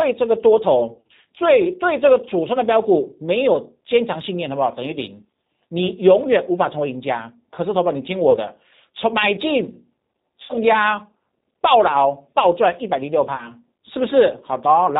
这个多头、最对这个主升的标股没有坚强信念，好不好？等于零，你永远无法成为赢家。可是头发，你听我的，从买进。重压爆牢爆赚一百零六趴，是不是好的？然